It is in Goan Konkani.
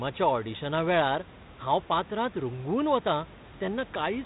ऑडीशनावेळार हांव पात्रांत रंगून वतां तेन्ना काळीज